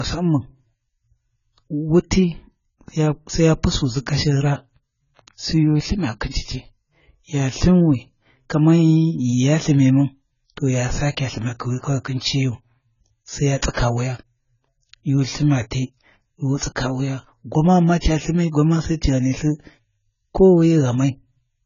musamman, wuti sai ya pusuʒi kashin raa, sai yu lthimya khin cici, ya lthimyawi kaman ghi ya lthimimun to ya sakya lthimya khi wi kawai khin ciyu, sai ya tsika wuya. Yu lthimya te yu tsika wuya Gwamanima ca lthimi sai ci ghani lthi kowuyi ghamai